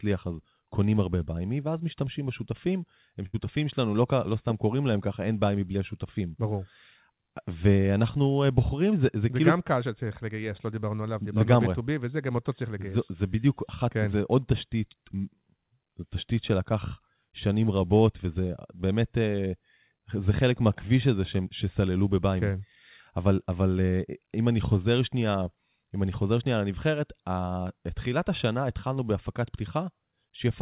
מצליח, אז קונים הרבה ביימי, ואז משתמשים בשותפים, הם שותפים שלנו, לא, לא סתם קוראים להם ככה, אין ביימי בלי השותפים. ברור. ואנחנו אה, בוחרים, זה, זה, זה כאילו... זה גם קהל שצריך לגייס, לא דיברנו עליו, דיברנו לגמרי. על B2B, וזה גם אותו צריך לגייס. זה, זה בדיוק אחת, כן. זה עוד תשתית, זו תשתית שלקח שנים רבות, וזה באמת, אה, זה חלק מהכביש הזה ש, שסללו בביים. כן. אבל, אבל אה, אם אני חוזר שנייה, אם אני חוזר שנייה לנבחרת, תחילת השנה התחלנו בהפקת פתיחה שהיא